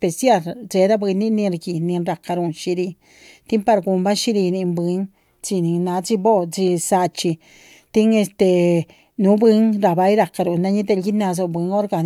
especial rdxéhela bwínin nin shguíhin nin rahca rúhun shihrín tin par guhunbah shihrín bwín, dxí nin náha dxí boda dxí záachxi tin este. núhu bwín lac bah ay rahca ruhuna ñin del guinadzuh bwín horgah